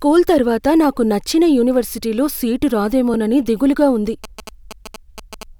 School తర్వాత నాకు నచ్చిన యూనివర్సిటీలో సీటు రాదేమోనని దిగులుగా ఉంది.